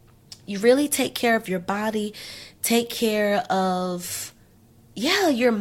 you really take care of your body, take care of yeah, your